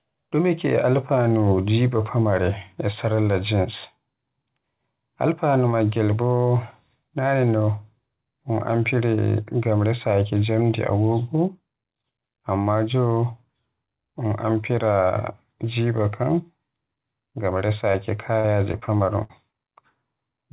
dume ke alfanu jiba famaare e sarla jeans, alfanu maagel bo, naane no e amfire ngam resaaki jamdi agogo. Amma jo un amfira jiba kan ngam resaaki kayaji famarun